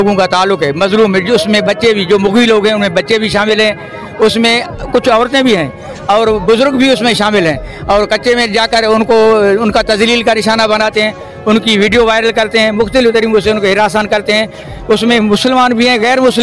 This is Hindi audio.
लोगों का ताल्लुक है मजलूम है जो उसमें बच्चे भी जो मुखी लोग हैं उनमें बच्चे भी शामिल हैं उसमें कुछ औरतें भी हैं और बुज़ुर्ग भी उसमें शामिल हैं और कच्चे में जाकर उनको उनका तजलील का निशाना बनाते हैं उनकी वीडियो वायरल करते हैं मुख्तलि तरीक़ों से उनको हिरासान करते हैं उसमें मुसलमान भी हैं गैर मुस्लिम